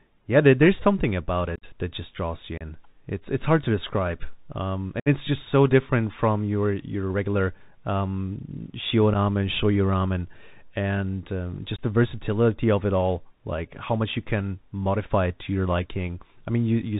yeah, there, there's something about it that just draws you in. It's it's hard to describe, um, and it's just so different from your your regular um, shio ramen, shoyu ramen, and um, just the versatility of it all like how much you can modify it to your liking. I mean, you, you